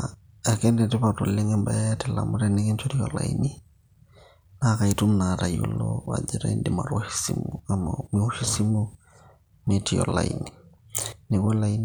akenetipat oleng embaye e airtel amu enikinchori olaini naa kaitum naa atayiolo ajo etaa indim atoosho esimu amu miwosh esimu metii olaini neeku olaini